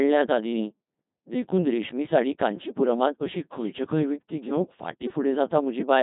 नाडल्यात आदीं, देखून रेशमी साडी कांचीपुरमांत अशी खंयचेखंय विकती घेवंक फाटीं फुडें जाता म्हजी बायल.